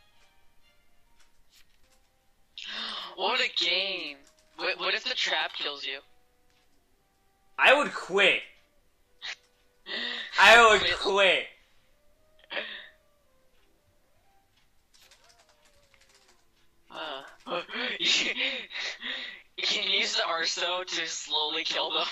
What a game. What, what if the trap kills you? I would quit. I would quit. quit. Uh, you can use the arso to slowly kill them.